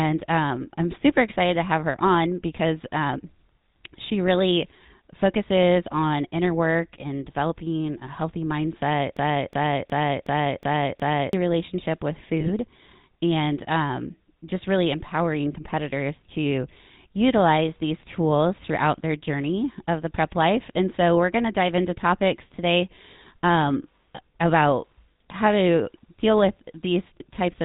And um, I'm super excited to have her on because um, she really focuses on inner work and developing a healthy mindset relationship with food and um, just really empowering competitors to utilize these tools throughout their journey of the prep life. And so we're going to dive into topics today um, about how to deal with these types